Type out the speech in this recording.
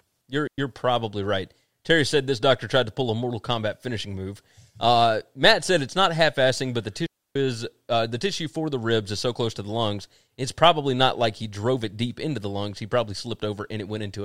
you're you're probably right. Terry said this doctor tried to pull a Mortal Kombat finishing move. Uh, Matt said it's not half-assing, but the tissue is uh, the tissue for the ribs is so close to the lungs. It's probably not like he drove it deep into the lungs. He probably slipped over and it went into